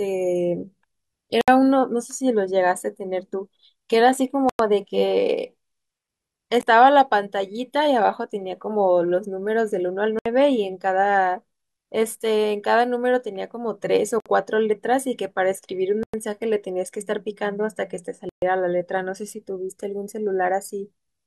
este, era uno, no sé si lo llegaste a tener tú, que era así como de que estaba la pantallita y abajo tenía como los números del uno al 9 y en cada, este, en cada número tenía como tres o cuatro letras y que para escribir un mensaje le tenías que estar picando hasta que te saliera la letra. No sé si tuviste algún celular así.